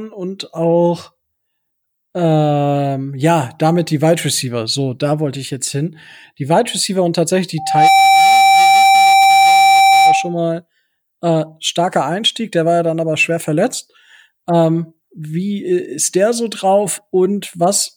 und auch ähm, ja, damit die Wide Receiver. So, da wollte ich jetzt hin. Die Wide Receiver und tatsächlich die Tight Ends. Ich meine, Will Disley letzte Saison, das war ja schon mal äh, starker Einstieg. Der war ja dann aber schwer verletzt. Ähm, wie äh, ist der so drauf und was